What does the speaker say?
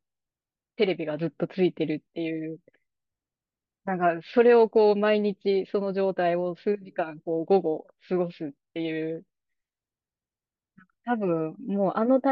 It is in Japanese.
テレビがずっとついてるっていう、なんか、それをこう、毎日、その状態を数時間、こう、午後、過ごすっていう、多分、もうあのタ